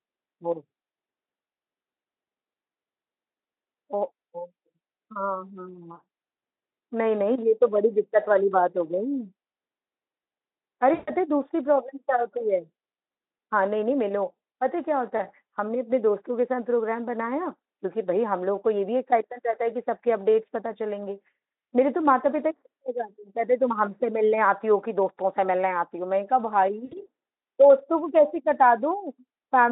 वो ओ, ओ, हाँ हाँ नहीं नहीं ये तो बड़ी दिक्कत वाली बात हो गई अरे पता है दूसरी प्रॉब्लम क्या होती है हाँ नहीं नहीं मिलो पता है क्या होता हमने अपने दोस्तों के साथ प्रोग्राम बनाया क्योंकि भाई हम लोग को ये भी एक्साइटमेंट रहता है कि सबके अपडेट्स पता चलेंगे मेरे तो माता पिता कहते तुम हमसे मिलने आती हो कि दोस्तों से मिलने आती हो मैंने कहा भाई दोस्तों को कैसे कटा दूं फैमिली